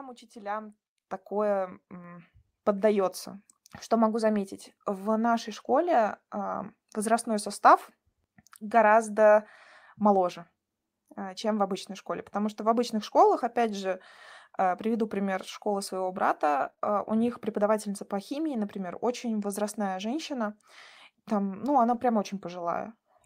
учителям такое поддается что могу заметить? В нашей школе а, возрастной состав гораздо моложе, а, чем в обычной школе. Потому что в обычных школах, опять же, а, приведу пример школы своего брата, у них преподавательница по химии, например, очень возрастная женщина, там, ну, она прям очень пожилая.